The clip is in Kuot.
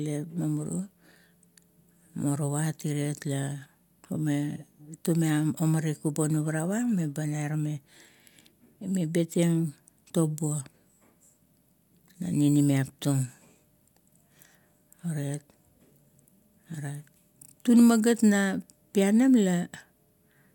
rala mumuiru. Morowat iriet la tume omarik ubonuvarap ung, eba rame beteng tobuo na ninimiap tung uriet. Oraet tunama gat na paianam la